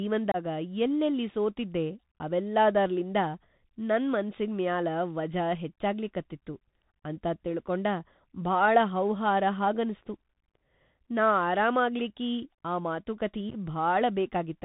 ಜೀವನ್ದಾಗ ಯಲ್ಲೆಲ್ಲಿ ಸೋತಿದ್ದೆ ‌ಅವೆಲ್ಲಾದರ್ಲಿಂದ ನನ್ ಮನಸಿನ್‌ ಮ್ಯಾಲ್‌ ವಜ್ಝ ಹೆಚ್ಚಾಗ್ಲಿಕತ್ತಿತ್ತು ಅಂತ ತಿಳಕೊಂಡ ಭಾಳ ಹೌಹಾರ ಹಾಗನಸ್ತು. ನಾ ಆರಾಮಾಗ್ಲಿಕ್ಕಿ ಆ ಮಾತುಕಥಿ ಭಾಳ ಬೇಕಾಗಿತ್ತ.